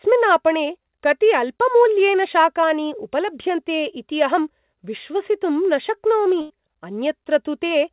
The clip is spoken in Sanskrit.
अस्मिन् आपणे कति अल्पमूल्येन शाकानि उपलभ्यन्ते इति अहं विश्वसितुं न शक्नोमि, अन्यत्र तु ते